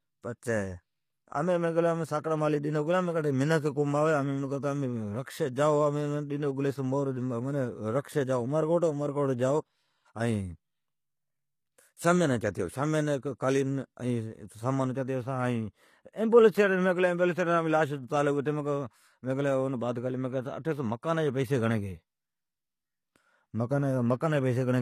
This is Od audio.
۔ ھمی مین کلی ساکڑا مالی منکھ کو ماوی ھیک رکشی جائو عمر کوٹ ۔ عمر کوٹ می سامیانی اچاتی آھو۔ ائین سامیانی ،کالین ،سامان اچاتی آھو۔ ائین ایمیبولیس یاڑین لاش اتاریلی اوی ٹائیم کیلی کی نتون اٹھیس مکانی جی پیشی گھنڑی گی ۔کہ